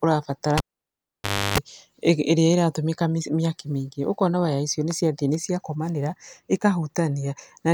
ũrabatarana ĩrĩa ĩratũmĩka mĩaki mĩingĩ. Ũkona waya icio nĩ ciathiĩ nĩ ciakomanĩra, ikahutania na